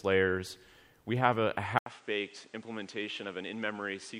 layers. We have a, a half baked implementation of an in memory SQL